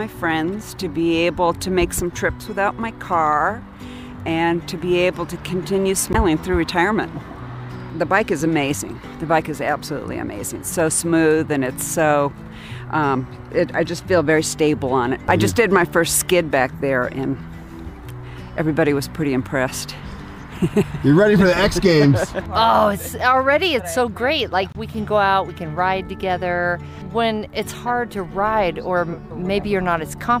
friends, to be able to make some trips without my car, and to be able to continue smiling through retirement. The bike is amazing. The bike is absolutely amazing. It's so smooth and it's so, um, it, I just feel very stable on it. I just mm. did my first skid back there and everybody was pretty impressed. You're ready for the X Games. Oh, it's already it's so great. Like we can go out, we can ride together. When it's hard to ride or maybe you're not as